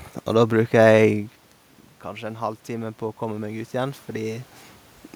Og da bruker jeg kanskje en halvtime på å komme meg ut igjen fordi